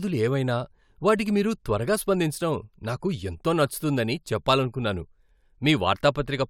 ఏవైనా వాటికి మీరు త్వరగా స్పందించటం నాకు ఎంతో నచ్చుతుందని చెప్పాలనుకున్నాను. మీ వార్తాపత్రిక